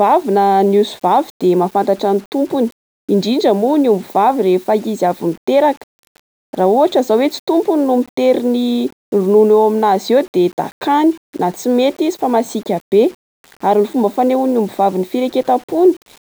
vavy na ny osy vavy de mafantatra ny tompony, indrindra moa ny omby vavy refa izy avy niteraka, raha ohatra zao oe tsy tompony no mitery ny ronono eo amin'azy eo de dakany na tsy mety izy fa masiaka be, ary ny fanehoan'ny omby vavy ny fireketam-pony